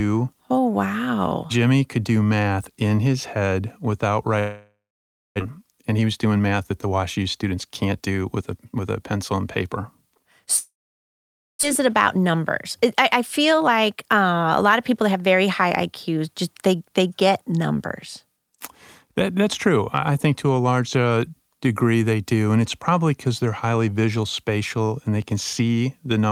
Oh, wow. Jimmy could do math in his head without writing down. And he was doing math that the WashU students can't do with a, with a pencil and paper. So, is it about numbers? I, I feel like uh, a lot of people that have very high IQs just they they get numbers. That, that's true. I think to a large uh, degree they do. And it's probably because they're highly visual spatial and they can see the